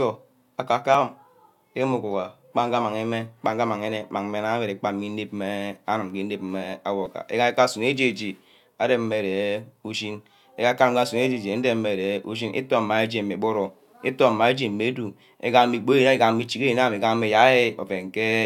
akakam nyenmua uguha bang nge amanghe nue. mang mme nnawo ínem mme anî mme awarba. īgaha kubor asunoaje aje ndeme ju ushin. nttoi mma aje mmi íburu. ítoí mma aje nne ado. îgamme íchigi ubu bugoren. igamí îyaí oven ke